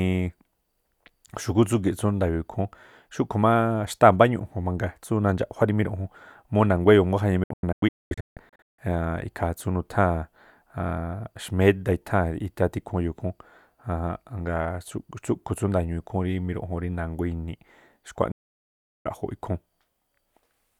xu̱gúꞌ tsúgi̱ꞌ tsú nda̱yoo̱ ikhúún. Xúꞌkhu̱ máá xtáa̱ mbáá ñu̱ꞌju̱n mangaa tsú nandxaꞌjuá rí miruꞌjun múú na̱nguá e̱yo̱o̱ múú jañiiꞌ mirujun na̱nguá iꞌgui xará, ikhaa tsú nutháa̱n xméda itháa̱n tikhuun e̱yo̱o̱ ikhúún, ajan ngaa̱ tsúꞌkhu̱ tsú nda̱ñuu̱ ikhúún rí miruꞌjun rí na̱nguá ini̱. Xkuánii ikhruaꞌjo̱ ikhúún.